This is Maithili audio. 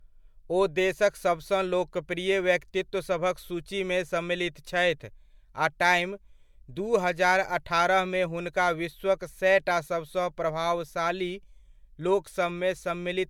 ओ देशक सबसँ लोकप्रिय व्यक्तित्व सभक सूचीमे सम्मिलित छथि आ टाइम, दू हजार अठारहमे हुनका विश्वक सएटा सबसँ प्रभावशाली लोकसभमे सम्मिलित